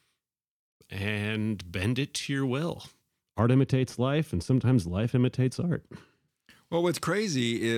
and bend it to your will art imitates life and sometimes life imitates art well, what's crazy